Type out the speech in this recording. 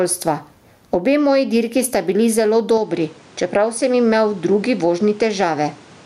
zadovoljstva: 'Obe moji dirki sta bili zelo dobri, čeprav sem imel v drugi vožnji težave.